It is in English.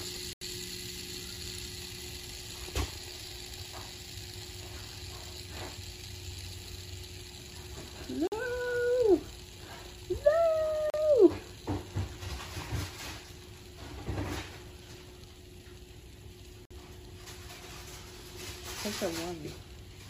time. No! take so long?